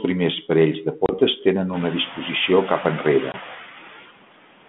primers parells de potes tenen una disposició cap enrere.